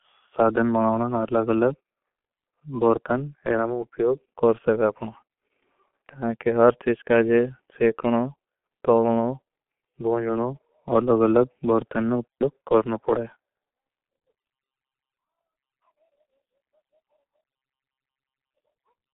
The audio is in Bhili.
सादन बनाओनु। अलग अलग भौर्तन एरं उप्योग कर सकापनु कि हर चीज। काजे सेखनु, तौलनु, भोजनु अलग अलग भौर्तन न। उप्योग करना पड़ा है।